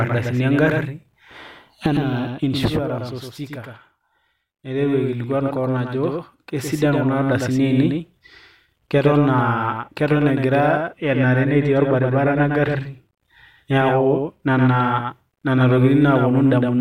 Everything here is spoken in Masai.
oonkardasini engarri enaa insurance o sticker naiteru aikilikuan koon ajo kesiadan kuna ardasini ainei keton egira enare netii orbaribara ena garri niaku nena tokitin naaponu